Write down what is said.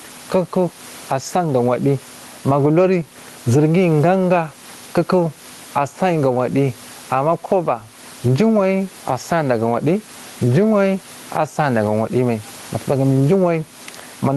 koku a san ga waddiyi ma gu, uluri zurguyi ganga kuku asari ga waddiyi amma koba jiwayi asayi ga waddiyi jiwayi asayi ga waddiyi mai matuma wai mada